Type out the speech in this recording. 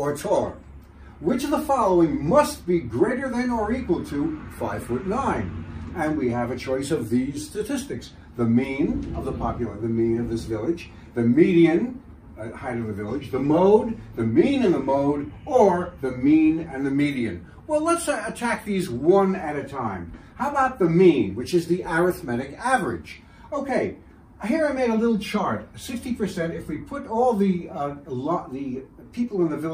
or taller. Which of the following must be greater than or equal to 5 foot 9? And we have a choice of these statistics. The mean of the population, the mean of this village, the median, uh, height of the village, the mode, the mean and the mode, or the mean and the median. Well, let's uh, attack these one at a time. How about the mean, which is the arithmetic average? Okay, here I made a little chart, 60%. If we put all the, uh, the people in the